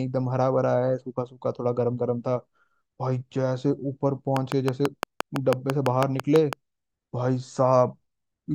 एकदम हरा भरा है सूखा सूखा थोड़ा गर्म गर्म था भाई जैसे ऊपर पहुंचे जैसे डब्बे से बाहर निकले भाई साहब